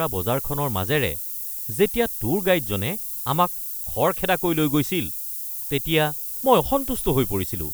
বজাৰখনৰ মাজেৰে যেতিয়া ট্যুৰ গাইডজনে আমাক খৰখেদাকৈ লৈ গৈছিল তেতিয়া মই অসন্তুষ্ট হৈ পৰিছিলোঁ।